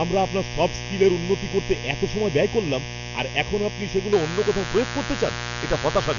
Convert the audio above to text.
আমরা আপনার সফট স্কিলের উন্নতি করতে এত সময় ব্যয় করলাম, আর এখন আপনি সেগুলো অন্য কোথাও প্রয়োগ করতে চান? এটা হতাশাজনক।